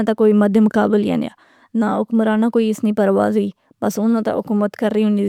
تا کوئی مدے مقابل ایانیا۔ نہ حکمراناں کوئی اس نیں پرواہ زی۔ بس اناں تہ حکومت کرری ہونی